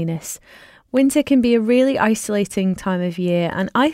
Winter can be a really isolating time of year, and I